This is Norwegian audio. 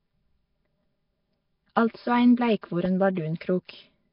Altså ein bleikvoren bardunkrok.